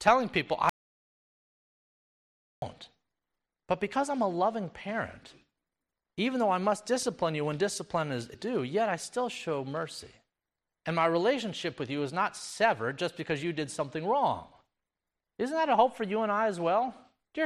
telling people, I won't. But because I'm a loving parent, even though I must discipline you when discipline is due, yet I still show mercy. And my relationship with you is not severed just because you did something wrong. Isn't that a hope for you and I as well? Dear